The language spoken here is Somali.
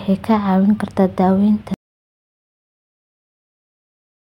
waxay ka caawin kartaa daaweynta iyo